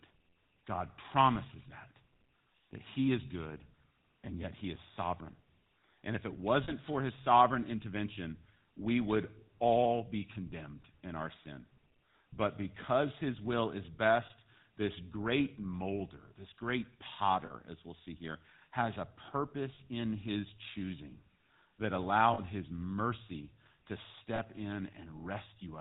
God promises that, that he is good and yet he is sovereign. And if it wasn't for his sovereign intervention, we would all be condemned in our sin. But because his will is best, this great molder, this great potter, as we'll see here, has a purpose in his choosing that allowed his mercy to step in and rescue